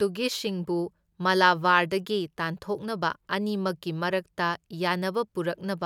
ꯄꯣꯔꯇꯨꯒꯤꯖꯁꯤꯡꯕꯨ ꯃꯥꯂꯥꯕꯥꯔꯗꯒꯤ ꯇꯥꯟꯊꯣꯛꯅꯕ ꯑꯅꯤꯃꯛꯀꯤ ꯃꯔꯛꯇ ꯌꯥꯅꯕ ꯄꯨꯔꯛꯅꯕ